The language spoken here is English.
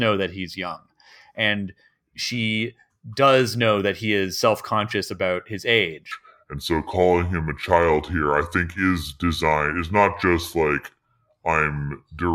know that he's young, and she does know that he is self-conscious about his age and so calling him a child here i think is design is not just like i'm